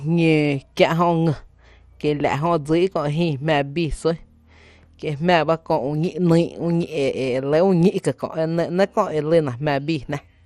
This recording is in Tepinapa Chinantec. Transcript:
jñǿǿ kiä’ jö’ ngý, kiela’ jö’ dsíí’ kö’ jïí jmá bíí sún, kie’ jmⱥ ba köö ü ñí’ ‘nýý’ e e re lɇ üñí’ ka kö’ e nɇ nɇɇ’ köo e lýna jmⱥ bíí jnⱥ.